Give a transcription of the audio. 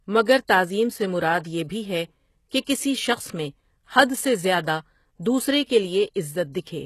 مگر تعظیم سے مراد یہ بھی ہے کہ کسی شخص میں حد سے زیادہ دوسرے کے لیے عزت دکھے۔